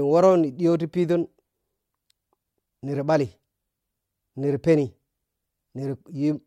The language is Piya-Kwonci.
wo ni ɗhi ti phiȝun niri ɓhali niri pheni niri yiyi